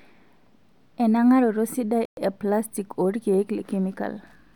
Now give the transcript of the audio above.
Enangaroto sidai eplastik oorkiek le kemikal.